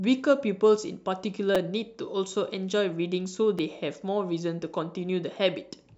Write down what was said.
weaker pupils in particular need to also enjoy reading so they have more reason to continue the habit